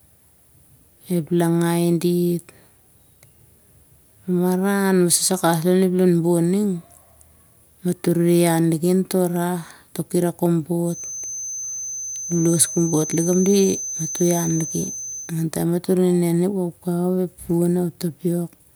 ep langai dit. mamaran sen sai kawas lon bon matoh rere ian i on toh rah, toh kirai kobot. lolosh kobot lik ap di, matoh ian liki, ningan taem matoh rere nenen i on ep kaukau. fun. tapiok